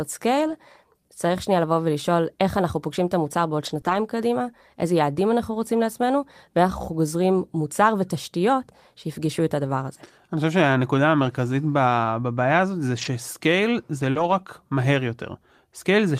סקייל, צריך שנייה לבוא ולשאול איך אנחנו פוגשים את המוצר בעוד שנתיים קדימה, איזה יעדים אנחנו רוצים לעצמנו, ואיך אנחנו גוזרים מוצר ותשתיות שיפגשו את הדבר הזה. אני חושב שהנקודה המרכזית בבעיה הזאת זה שסקייל זה לא רק מהר יותר. סקייל זה